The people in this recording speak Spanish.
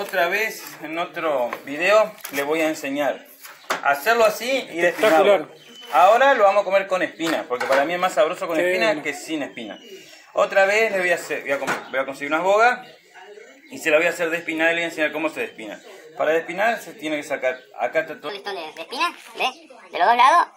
otra vez en otro video le voy a enseñar. Hacerlo así y despinarlo. Ahora lo vamos a comer con espina, porque para mí es más sabroso con espina que sin espina. Otra vez le voy a, conseguir unas boga y se la voy a hacer despinar y le voy a enseñar cómo se despina. Para despinar se tiene que sacar, acá está todo el listón de, espina, ¿ve? De los dos lados,